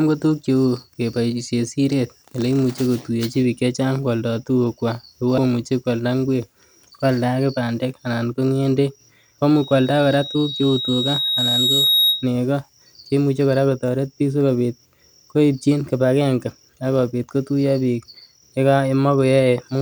ko cheu keboisien siret eleimuche kotuiyechi biik chechang kwalda tugukwak alak komuche kwalda ngwek, kwalda ake bandek anan ng'endek, komuch kwalda ake tuguk cheu tugaa anan ko nego cheimuche kora kotoret biik sikopit koityin kipakenge akopit kotuiyo biik yemokoyoe